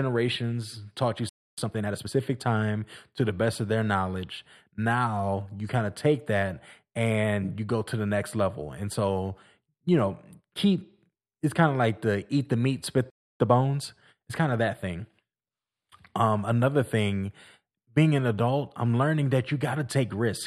generations taught you something at a specific time to the best of their knowledge now you kind of take that and you go to the next level. And so, you know, keep it's kind of like the eat the meat, spit the bones. It's kind of that thing. Um, another thing, being an adult, I'm learning that you got to take risks.